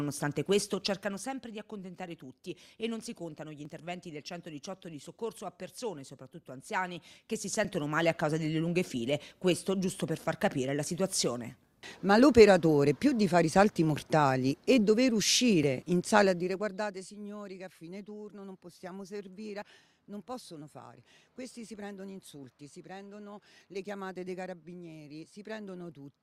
nonostante questo, cercano sempre di accontentare tutti e non si contano gli interventi del 118 di soccorso a persone, soprattutto anziani, che si sentono male a causa delle lunghe file, questo giusto per far capire la situazione ma l'operatore più di fare i salti mortali e dover uscire in sala a dire guardate signori che a fine turno non possiamo servire, non possono fare. Questi si prendono insulti, si prendono le chiamate dei carabinieri, si prendono tutti